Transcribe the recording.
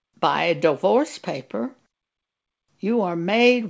by a divorce paper. You are made